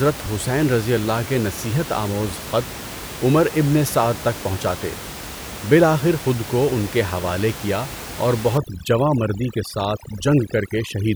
حضرت حسینؓ کے نصیحت آموز خط عمر ابنِ سعد تک پہنچاتے، بالآخر خود کو ان کے حوالے کیا اور بہت جواں مردی کے ساتھ جنگ کر کے شہید